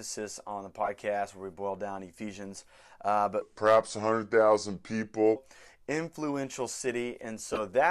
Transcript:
Ephesus on the podcast where we boiled down Ephesians, uh, but perhaps 100,000 people, influential city. And so that